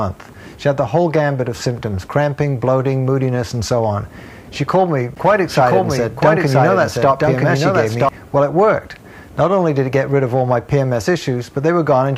month. She had the whole gambit of symptoms cramping, bloating, moodiness, and so on. She called me quite excited and said, Duncan, you know that Stop PMS you gave me? Well, it worked. Not only did it get rid of all my PMS issues, but they were gone in